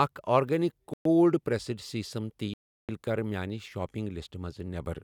اکھَ organic cold pressed sesame تیٖل کَر میانہِ شاپنگ لسٹہٕ منٛز نٮ۪بر۔